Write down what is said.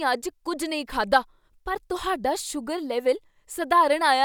ਅੱਜ ਕੁੱਝ ਨਹੀਂ ਖਾਧਾ ਪਰ ਤੁਹਾਡਾ ਸ਼ੂਗਰ ਲੈਵਲ ਸਧਾਰਨ ਆਇਆ